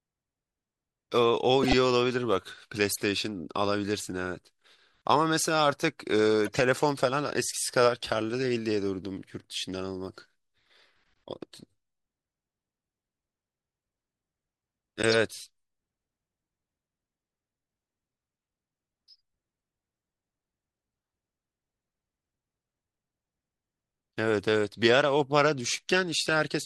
o, o iyi olabilir bak PlayStation alabilirsin evet. Ama mesela artık e, telefon falan eskisi kadar karlı değil diye durdum yurt dışından almak. O- Evet evet evet bir ara o para düşükken işte herkes